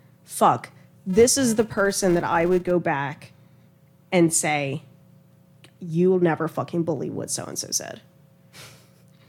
fuck, this is the person that I would go back and say, you'll never fucking believe what so and so said.